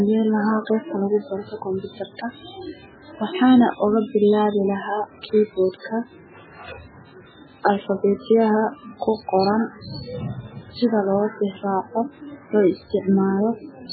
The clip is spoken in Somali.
geeyni lahaa qeebta lagu barto waxaan baru lahaa sida loo isticmaala